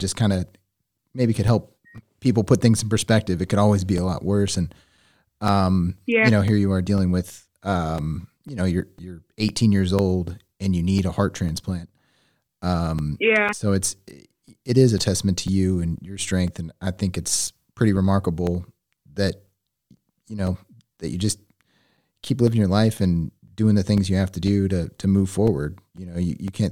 just kind of maybe could help people put things in perspective. It could always be a lot worse. And, um, yeah. you know, here you are dealing with, um, you know, you're, you're 18 years old and you need a heart transplant. Um, yeah. So it's, it is a testament to you and your strength. And I think it's pretty remarkable that you know that you just keep living your life and doing the things you have to do to to move forward. You know, you, you can't